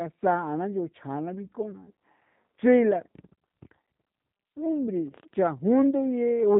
saana nchuu chjan na biko na chri la bre chajun nduyee